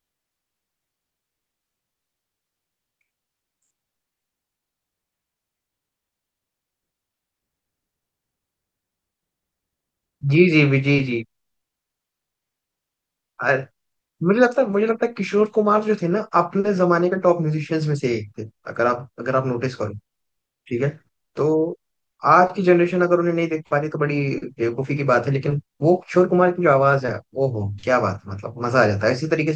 जी जी भी जी जी अ- मुझे लगता है मुझे लगता है किशोर कुमार जो थे ना अपने जमाने के टॉप म्यूजिशियंस में से एक थे अगर आप अगर आप नोटिस करो ठीक है तो आज की जनरेशन अगर उन्हें नहीं देख पा रही तो बड़ी बेवकूफी की बात है लेकिन वो किशोर कुमार की जो आवाज है वो हो क्या बात है, मतलब मजा आ जाता है इसी तरीके